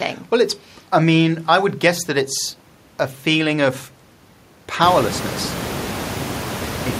Well, it's, I mean, I would guess that it's a feeling of powerlessness. If